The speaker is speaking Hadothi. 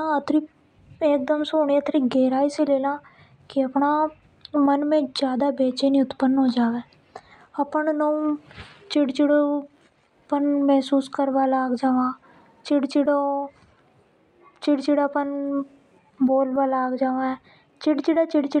लेवा जिसे अपने मन में ज्यादा ही बेचैनी उत्पन्न हो जावे। इने